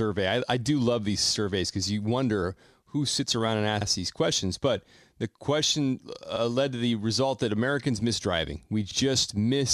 survey. I, I do love these surveys because you wonder who sits around and asks these questions. But the question uh, led to the result that Americans miss driving. We just miss